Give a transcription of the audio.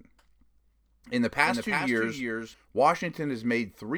In the past two years, Washington has made three